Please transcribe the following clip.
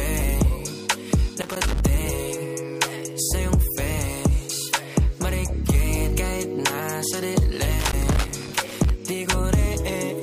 Napating